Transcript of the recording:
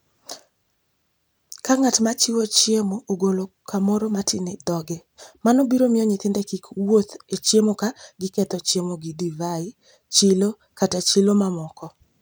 47. Ka ng'at ma chiwo chiemono ogolo kamoro matin e dhoge, mano biro miyo nyithinde kik wuothi e chiemo ka giketho chiemono gi divai, chilo, kata chilo mamoko.